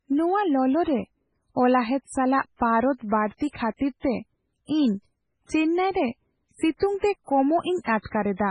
ᱱᱚᱶᱟ ᱞᱚᱞᱚᱨᱮ ᱚᱞᱟᱦᱮᱫ ᱥᱟᱞᱟᱜ ᱯᱟᱨᱚᱫ ᱵᱟᱹᱲᱛᱤ ᱠᱷᱟᱹᱛᱤᱨᱛᱮ ᱤᱧ ᱪᱮᱱᱱᱟᱭ ᱨᱮ ᱥᱤᱛᱩᱝᱛᱮ ᱠᱚᱢᱚᱜ ᱤᱧ ᱟᱴᱠᱟᱨ ᱮᱫᱟ